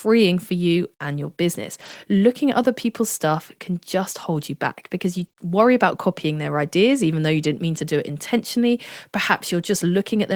freeing for you and your business. Looking at other people's stuff can just hold you back because you worry about copying their ideas, even though you didn't mean to do it intentionally. Perhaps you're just looking at